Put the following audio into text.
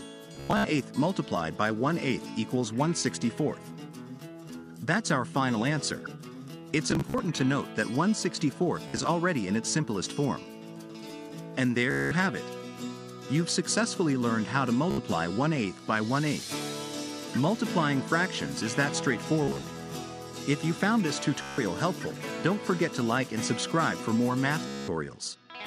1 8th multiplied by 1 8th equals 1 64th. That's our final answer. It's important to note that 1 64th is already in its simplest form. And there have it. You've successfully learned how to multiply 1 8th by 1 8th. Multiplying fractions is that straightforward. If you found this tutorial helpful, don't forget to like and subscribe for more math tutorials.